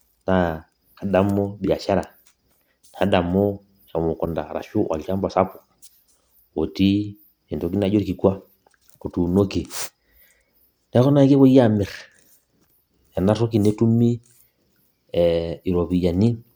naa kadamu biashara nadamu emukunta natii orkikua otuunoki neeku naaji kepuii aamir enatoki netumi iropiyiani